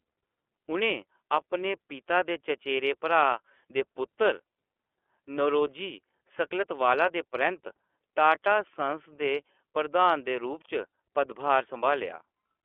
उʼनें अपने पिता दे चचेरे भ्राऽ दे पुत्तर नौरोजी सकलतवाला दे परैंत्त टाटा सन्स दे प्रधान दे रूप च पदभार सम्हालेआ।